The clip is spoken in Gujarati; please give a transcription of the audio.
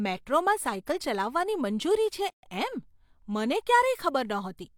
મેટ્રોમાં સાયકલ ચલાવવાની મંજૂરી છે એમ. મને ક્યારેય ખબર નહોતી.